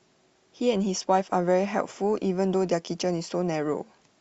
he and his wife are very helpful even though their kitchen is so narrow